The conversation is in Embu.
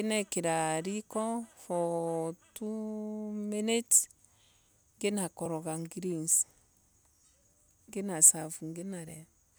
Ngine kira riko for two minutes ngina koroga green ngina serve ginaria